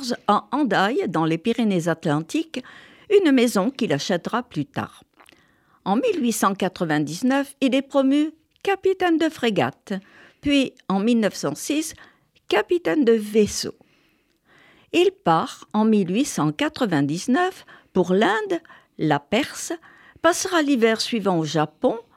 à Handaï, dans les Pyrénées-Atlantiques, une maison qu'il achètera plus tard. En 1899, il est promu capitaine de frégate, puis en 1906, capitaine de vaisseau. Il part en 1899 pour l'Inde, la Perse, passera l'hiver suivant au Japon,